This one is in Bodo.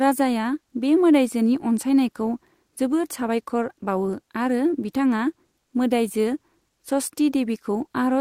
राजाया बे मोदायजोनि अनसायनायखौ जोबोद साबायखर बावो आरो बिथाङा मोदायजो षष्ठी देबीखौ आर'ज